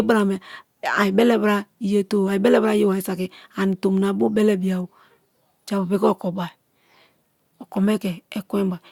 iyelorame aribelebra ye te-oī a ibelebra yewa saki ani tomi nabu belebra-oi i̠apu piki oko bai okome ke̠ ekwenba